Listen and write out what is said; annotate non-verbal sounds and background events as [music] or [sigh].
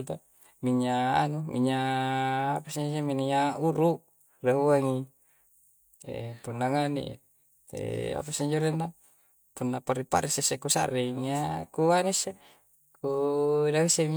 to. Minya anu, minya [hesitation] apa si injo minya urru wa huwa ngi punna nganni [hesitation] apa injo renna kunna pare-pare sese'ku sarre'nya, kua iso, ku desse